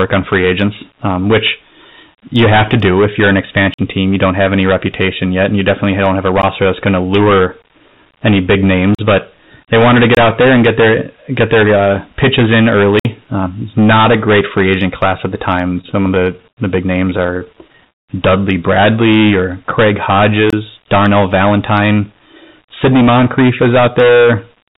work on free agents, um, which you have to do if you're an expansion team. You don't have any reputation yet, and you definitely don't have a roster that's going to lure any big names, but they wanted to get out there and get their get their uh, pitches in early. Um, it's not a great free agent class at the time. Some of the, the big names are Dudley Bradley or Craig Hodges, Darnell Valentine, Sidney Moncrief is out there,